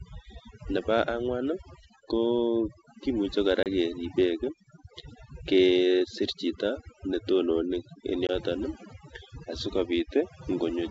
nebo angwan ko kimuche kora kerib beek kesir chito netonone en yoton asikobit ing'onyo